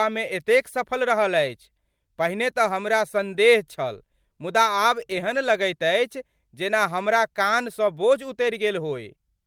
करबामे एतेक सफल रहल अछि। पहिने तऽ हमरा सन्देह छल मुदा आब एहन लगैत अछि जेना हमरा कान्हसँ बोझ उतरि गेल होअय।